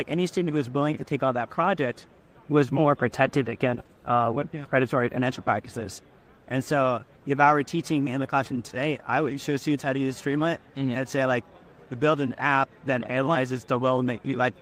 like any student who was willing to take on that project was more protected against uh, predatory financial practices. And so if I were teaching in the classroom today, I would show students how to use Streamlit mm-hmm. and say like, build an app that analyzes the well that you like